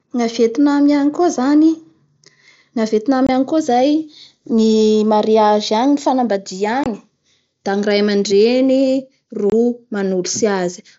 Ny a Vietnamy agny koa zany -ny a Vietname agny koa zay ny mariage agny- ny fanambadia agny da ny ray amandreny ro manolotry azy